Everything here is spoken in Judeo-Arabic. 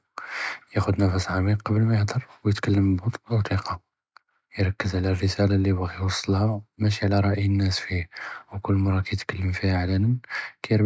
יאה'ד נפס קביר לפני מהידר ויתכד'ם בכל תסקה, יركז על אלרסאלה לי באגי יואסלה מאשי על רעי אלנאס وكل מרה קיתכד'ם פיהה עלנאן קירבח